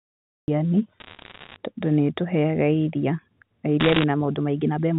burĩciani, tondũ nĩ ĩtuheaga iria, na iria rĩna maũndũ maingĩ. Namba ĩmwe,